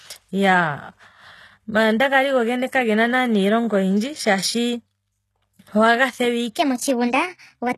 omaandangali go gene kagena naana iilonga oyindji, shaashi ohaga thewa ike mitshigunda go